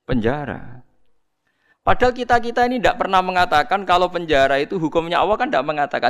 penjara. Padahal kita-kita ini tidak pernah mengatakan kalau penjara itu hukumnya Allah kan tidak mengatakan.